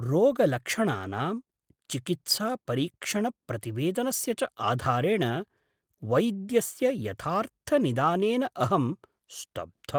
रोगलक्षणानां, चिकित्सापरीक्षणप्रतिवेदनस्य च आधारेण वैद्यस्य यथार्थनिदानेन अहं स्तब्धः